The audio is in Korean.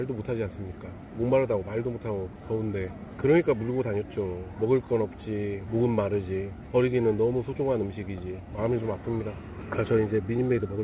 못하지 않습니까? 목마르다고 말도 못하고 더운데 그러니까 물고 다녔죠. 먹을 건 없지, 목은 마르지, 버리기는 너무 소중한 음식이지. 마음이 좀 아픕니다. 아, 저 이제 미니메이드